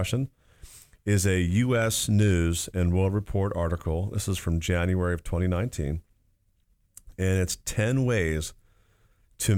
is a U.S. News and World Report article. This is from January of 2019. And it's 10 ways to